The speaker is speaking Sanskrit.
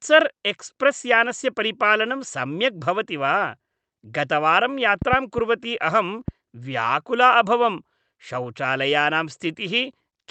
अमृतसर् एक्स्प्रेस्यानस्य परिपालनं सम्यक् भवति वा, गतवारं यात्रां कुर्वती अहं व्याकुला अभवम्, शौचालयानां स्थितिः